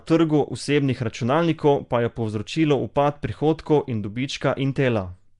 trgu osebnih računalnikov pa je povzročilo upad prihodkov in dobička Intela.